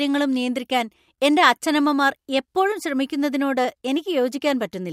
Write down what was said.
കാര്യങ്ങളും നിയന്ത്രിക്കാൻ എന്‍റെ അച്ഛനമ്മമാർ എപ്പഴും ശ്രമിക്കുന്നതിനോട് എനിക്ക് യോജിക്കാൻ പറ്റുന്നില്ല.